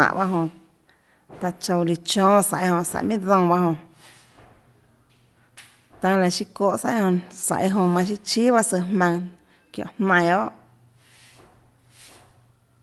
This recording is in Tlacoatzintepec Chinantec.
jmáhå baâ jonã aã tsouã líã chínâ saiê jonã saiê minhà dounã pahâ jonã tanâ laã siâ çóhå saiê jonå manã chiâ chíà bahâ søã jmaønãçiónhå jnainã guiohàmønâ